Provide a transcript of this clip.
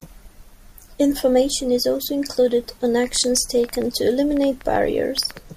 Information is also included on actions taken to eliminate barriers.